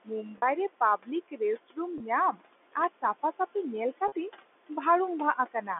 ᱢᱩᱢᱵᱟᱭ ᱨᱮ public restroom ᱧᱟᱢ ᱟᱨ ᱥᱟᱯᱷᱟᱼᱥᱟᱹᱯᱷᱤ ᱧᱮᱞᱠᱟᱛᱮᱧ ᱵᱷᱟᱹᱲᱩᱝᱵᱷᱟᱜ ᱟᱠᱟᱱᱟ